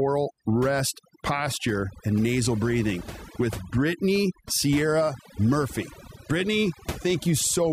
oral rest posture and nasal breathing with Brittany Sierra Murphy. Brittny, thank you so